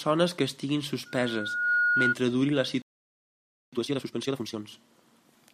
persones que estiguin suspeses, mentre duri la situació de suspensió de funcions.